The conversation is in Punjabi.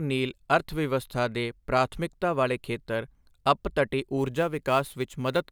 ਨੀਲ ਅਰਥਵਿਵਸਥਾ ਦੇ ਪ੍ਰਾਥਮਿਕਤਾ ਵਾਲੇ ਖੇਤਰ ਅਪਤਟੀ ਊਰਜਾ ਵਿਕਾਸ ਵਿੱਚ ਮਦਦ